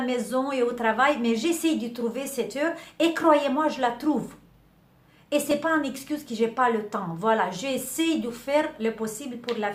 maison et au travail, mais j'essaie de trouver cette heure et croyez-moi, je la trouve. Et ce n'est pas une excuse que je n'ai pas le temps. Voilà, j'essaie de faire le possible pour la